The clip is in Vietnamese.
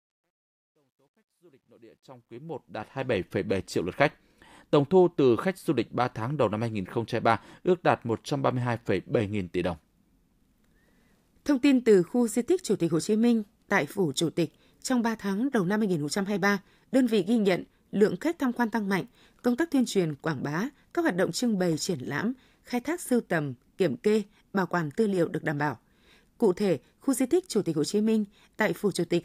lượt khách. Tổng số khách du lịch nội địa trong quý 1 đạt 27,7 triệu lượt khách. Tổng thu từ khách du lịch 3 tháng đầu năm 2023 ước đạt 132,7 nghìn tỷ đồng. Thông tin từ khu di tích Chủ tịch Hồ Chí Minh tại Phủ Chủ tịch, trong 3 tháng đầu năm 2023, đơn vị ghi nhận lượng khách tham quan tăng mạnh, công tác tuyên truyền, quảng bá, các hoạt động trưng bày triển lãm, khai thác sưu tầm, kiểm kê, bảo quản tư liệu được đảm bảo – Cụ thể, khu di tích Chủ tịch Hồ Chí Minh tại phủ Chủ tịch